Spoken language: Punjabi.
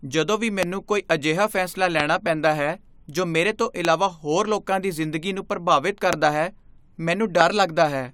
ਜਦੋਂ ਵੀ ਮੈਨੂੰ ਕੋਈ ਅਜਿਹਾ ਫੈਸਲਾ ਲੈਣਾ ਪੈਂਦਾ ਹੈ ਜੋ ਮੇਰੇ ਤੋਂ ਇਲਾਵਾ ਹੋਰ ਲੋਕਾਂ ਦੀ ਜ਼ਿੰਦਗੀ ਨੂੰ ਪ੍ਰਭਾਵਤ ਕਰਦਾ ਹੈ, ਮੈਨੂੰ ਡਰ ਲੱਗਦਾ ਹੈ।